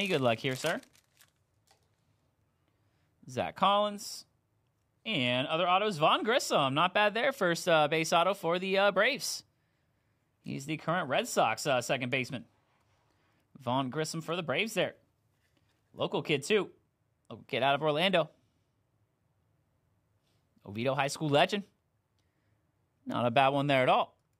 Good luck here, sir. Zack Collins. And other autos, Vaughn Grissom. Not bad there. First uh, base auto for the uh, Braves. He's the current Red Sox uh, second baseman. Vaughn Grissom for the Braves there. Local kid, too. Local kid out of Orlando. Oviedo High School legend. Not a bad one there at all.